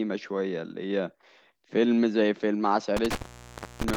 شويه اللي هي فيلم زي فيلم عسل